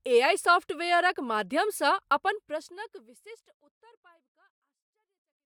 AI सॉफ्टवेयरक माध्यमसँ अपन प्रश्नक विशिष्ट उत्तर पाबि कऽ आश्चर्यचकित